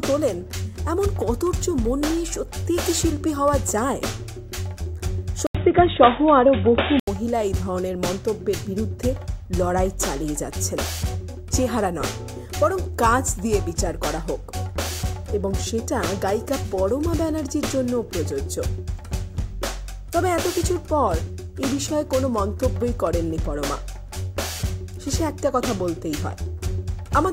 তোলেন এমন কদর্য মন নিয়ে সত্যি কি শিল্পী হওয়া যায় স্বস্তিকা সহ আরও বহু মহিলা এই ধরনের মন্তব্যের বিরুদ্ধে লড়াই চালিয়ে যাচ্ছেন চেহারা নয় বরং কাজ দিয়ে বিচার করা হোক এবং সেটা গায়িকা পরমা ব্যানার্জির জন্য প্রযোজ্য তবে এত কিছুর পর এ বিষয়ে কোনো মন্তব্যই করেননি পরমা শেষে একটা কথা বলতেই হয় আমাদের